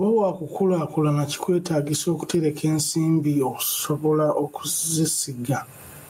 wakukulaakulana kikwetaagisa okutereka ensimbi osobola okuzisiga.